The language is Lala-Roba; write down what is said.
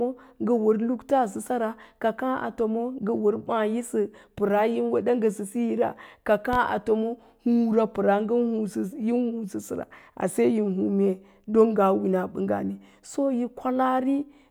ngə wər lukta səsara, ka káá a tomo ngə wər lukta səsara, ka káá a tomo ngə wər báá yisə páára yin wede ngəsəsəra, ka káá a tomo húúra pəraa ngən húúsə, yin húúsə səra ashe yin h`úu me don ngaa winaa ɓanggani, yi kwalaari